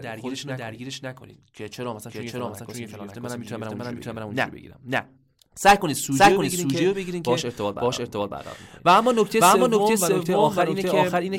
خودتون رو درگیرش نکنین که چرا مثلا چون یه فلان عکاس اینجوری گرفته منم میتونم برم اونجوری بگیرم نه سعی کنید سوژه رو بگیرین که باهاش ارتباط برقرار میکنید و اما نکته سوم و نکته آخر اینه